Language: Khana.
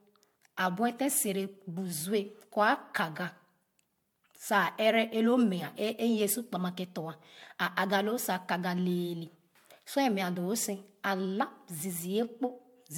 a buefen sere bu zu'ɛh kɔ a kaga sa ɛrɛ eloo mɛɛ ei wɛa sor kpama ken tɔ̄ a agaloo sa kaga leele sor ẽ meah doo wo sen a lab zii zii akpo